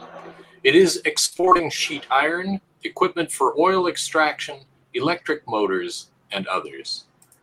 It is exporting sheet iron, equipment for oil extraction, electric motors and others.